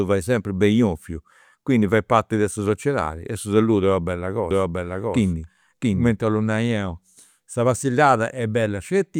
fai sempri beni 'ofiu, quindi fait parti de sa sociedadi e su saludu est una bella cosa. Quindi, cumenti 'ollu nai 'eu, sa passillada est bella sceti